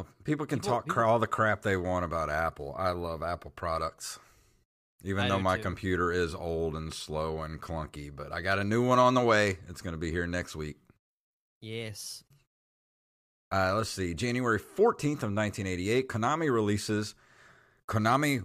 people can people, talk people, all the crap they want about Apple. I love Apple products, even I though my too. computer is old and slow and clunky. But I got a new one on the way. It's going to be here next week. Yes. Uh, let's see. January 14th of 1988, Konami releases Konami